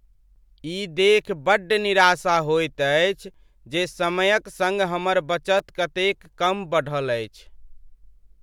ई देखि बड्ड निराशा होइत अछि जे समयक संग हमर बचत कतेक कम बढ़ल अछि।